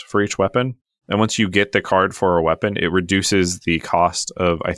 for each weapon, and once you get the card for a weapon, it reduces the cost of, I